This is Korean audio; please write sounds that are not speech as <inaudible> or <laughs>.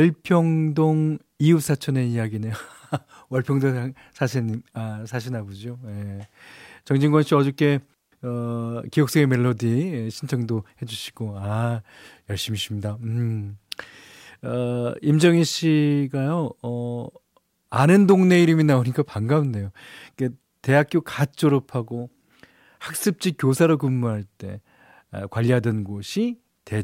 월평동 이웃사촌의 이야기네요. <laughs> 월평동 사신, 아, 사시나 보죠. 예. 정진권 씨 어저께, 어, 기억 속의 멜로디 신청도 해주시고, 아, 열심히 쉽니다 음. 어, 임정희 씨가요, 어, 아는 동네 이름이 나오니까 반갑네요. 그니까 대학교 갓 졸업하고 학습지 교사로 근무할 때 아, 관리하던 곳이